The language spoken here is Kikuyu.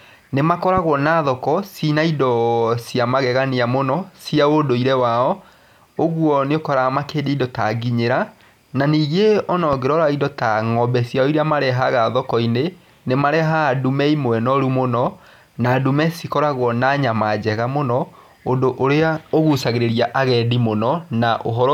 nĩmakoragwwa na thoko cina indo cia magegania mũno cia ũndũire wao, ũguo nĩũkoraga makĩendia indo ta nginyĩra na ningĩ ona ũngĩrora indo ta ng'ombe ciao iria marehaga thokoinĩ nĩmarehaga ndũme imwe noru mũno na ndume cikoragwo na nyama njega mũno ũndũ ũrĩa ũgucagĩrĩria agendi mũno.